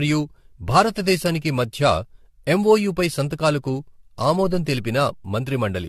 మరియు భారతదేశానికి మధ్య ఎంఒయు పై సంతకాలకు ఆమోదం తెలిపిన మంత్రిమండలి